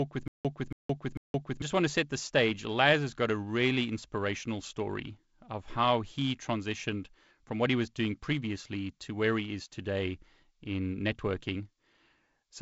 talk just want to set the stage. Laz has got a really inspirational story of how he transitioned from what he was doing previously to where he is today in networking. So,